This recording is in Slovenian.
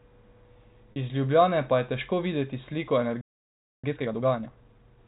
Iz Ljubljane pa je težko videti sliko energetskega dogajanja.